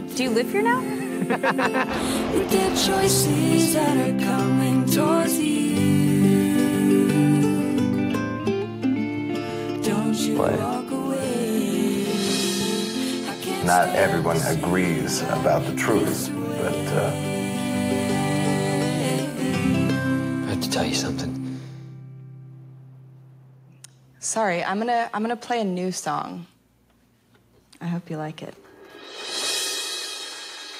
Do you live here now? play. Not everyone agrees about the truth, but. Uh, I have to tell you something. Sorry, I'm gonna I'm gonna play a new song. I hope you like it.